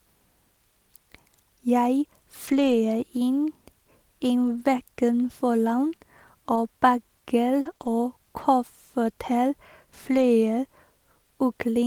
Jeg fløy inn i veggen foran, og bager og kofferter fløy omkring.